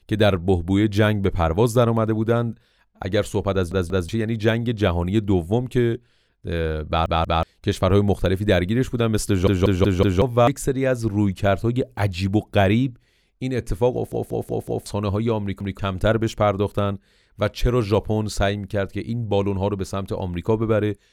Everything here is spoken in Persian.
که در بهبوی جنگ به پرواز در آمده بودند اگر صحبت از جنگ میشه یعنی جنگ جهانی دوم که به حال کشورهای مختلفی درگیرش بودن مثل ژاپن و امریکا و یک سری از رویکردهای عجیب و غریب این اتفاق افتاده که رسانه های آمریکایی کمتر بهش پرداختن و چرا ژاپن سعی میکرد که این بالون ها رو به سمت آمریکا ببره